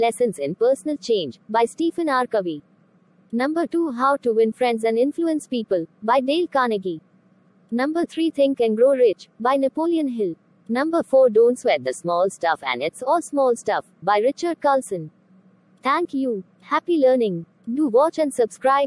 Lessons in Personal Change by Stephen R. Covey. Number 2 How to Win Friends and Influence People by Dale Carnegie. Number 3 Think and Grow Rich by Napoleon Hill. Number 4 Don't Sweat the Small Stuff and It's All Small Stuff by Richard Carlson. Thank you. Happy learning. Do watch and subscribe